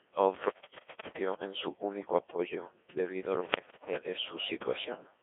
Alfred convirtió en su único apoyo debido a lo de su situación.